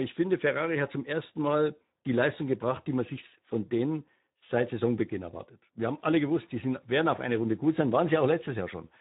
Ich finde, Ferrari hat zum ersten Mal die Leistung gebracht, die man sich von denen seit Saisonbeginn erwartet. Wir haben alle gewusst, die sind, werden auf eine Runde gut sein, waren sie auch letztes Jahr schon.